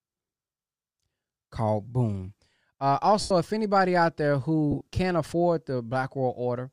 Called Boom. Uh, also, if anybody out there who can't afford the Black World Order,